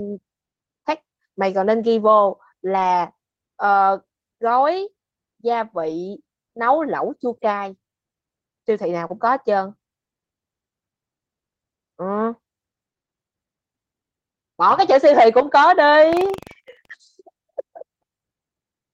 thách mày cần nên ghi vô là ờ, gói gia vị nấu lẩu chua cay siêu thị nào cũng có hết trơn ừ. bỏ cái chữ siêu thị cũng có đi